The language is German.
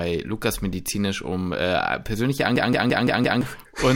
bei Lukas medizinisch um äh, persönliche und